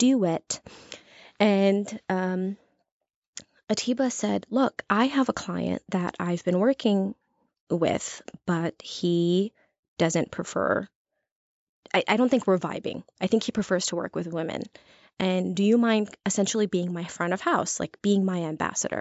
duet. And um, Atiba said, Look, I have a client that I've been working with, but he doesn't prefer I, I, don't think we're vibing. I think he prefers to work with women. And do you mind essentially being my front of house, like being my ambassador